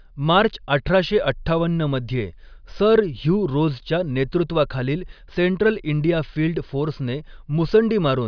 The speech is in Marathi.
मार्च अठराशे अठ्ठावन्न मध्ये, सर ह्यू रोजच्या नेतृत्वाखालील सेंट्रल इंडिया फील्ड फोर्सने मुसंडी मारून